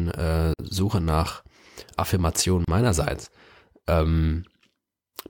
äh, Suche nach Affirmation meinerseits. Ähm,